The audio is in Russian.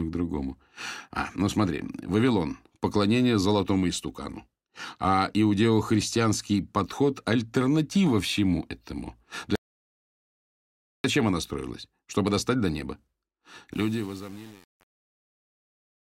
к другому? А, ну смотри, Вавилон — поклонение золотому истукану. А иудео-христианский подход — альтернатива всему этому. Для Зачем она строилась? Чтобы достать до неба. Люди возомнили, что Бог где-то там, я